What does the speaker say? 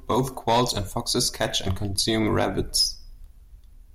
both quolls and foxes catch and consume rabbits.